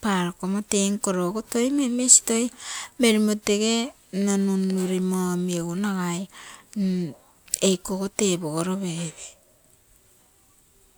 parokomo tee nkorogo toi memmesi, toi merimo tege nno nunnuri mo magai eikogo ke pogoro peipei